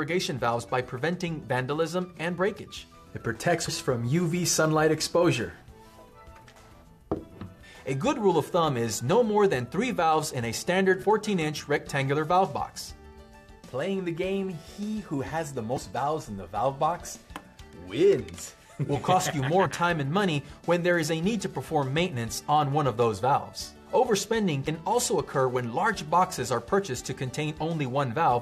irrigation valves by preventing vandalism and breakage. It protects wires from UV sunlight exposure. A good rule of thumb is no more than three valves in a standard 14-inch rectangular valve box. Playing the game, he who has the most valves in the valve box wins. will cost you more in time and money when there is a need to perform maintenance on one of those valves. Overspending can also occur when large boxes are purchased to contain only one valve,